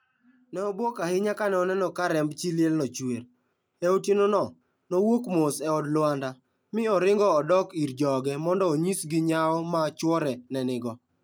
Ne obwok ahinya kane oneno ka remb chi lielno chuer. E otienono, nowuok mos e od Lwanda, mi oringo odok ir joge mondo onyisgi nyawo ma chwore ne nigo.